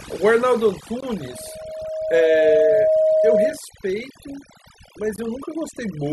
O Arnaldo Antunes, é, eu respeito, mas eu nunca gostei